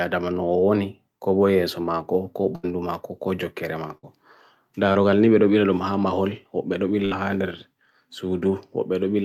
damano ooni, ko boye somako, ko bandu mako, ko jokere mako. Darogal ni bedo bila lumha mahol, hoq bedo bila hainir sudu, hoq bedo bila